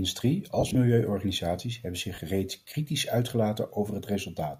industrie als milieuorganisaties hebben zich reeds kritisch uitgelaten over het resultaat.